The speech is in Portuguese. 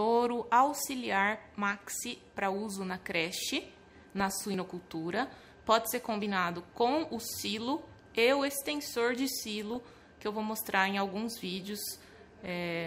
comedouro auxiliar maxi para uso na creche, na suinocultura, pode ser combinado com o silo e o extensor de silo que eu vou mostrar em alguns vídeos é,